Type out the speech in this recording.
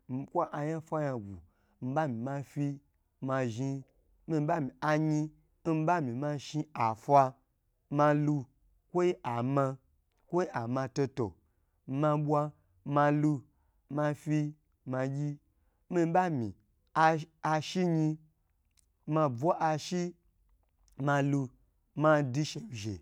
Kwo ayan faya bu nbami mafi ma zhn nbami mashi afa malu kwei ama kwa ama toto ma bwa malu mafi magyi miba mi a ashiyin ma bwa ashi mahi madu shewyi zhe